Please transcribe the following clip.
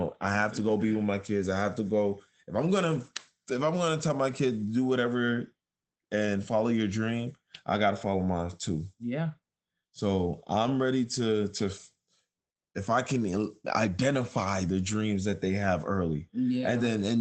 know, I have to go be with my kids. I have to go if I'm gonna if I'm gonna tell my kid do whatever and follow your dream, I gotta follow mine too. Yeah. So I'm ready to to if I can identify the dreams that they have early, yeah, and then and